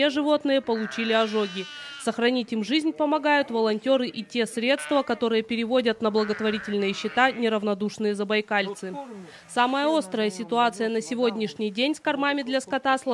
животные получили ожоги. Сохранить им жизнь помогают волонтеры и те средства, которые переводят на благотворительные счета неравнодушные забайкальцы. Самая острая ситуация на сегодняшний день с кормами для скота